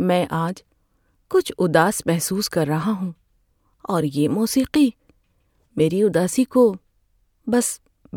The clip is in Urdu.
میں آج کچھ اداس محسوس کر رہا ہوں اور یہ موسیقی میری اداسی کو بس